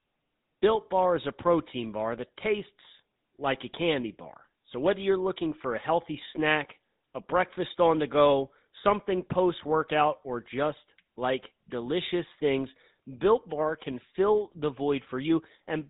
Built Bar is a protein bar that tastes like a candy bar. So whether you're looking for a healthy snack, a breakfast on the go, something post workout, or just like delicious things, Built Bar can fill the void for you. And